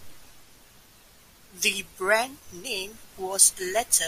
The brand name was later